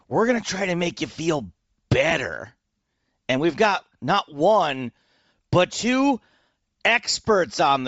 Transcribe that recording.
we're gonna try to make you feel better, and we've got not one, but two experts on the